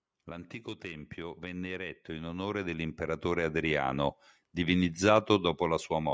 L'antico tempio venne eretto in onore dell'imperatore Adriano, divinizzato dopo la sua